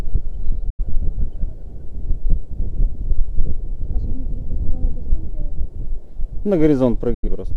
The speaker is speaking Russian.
На горизонт прыгай просто.